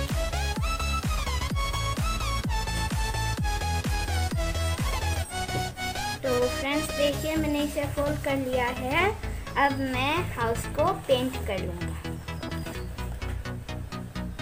friends देखिए मैंने इसे फोल्ड कर लिया है अब मैं हाउस को पेंट कर लूँगा